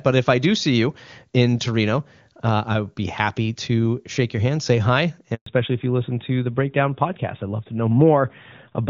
but if I do see you in Torino, uh, I would be happy to shake your hand, say hi, and especially if you listen to the Breakdown podcast, I'd love to know more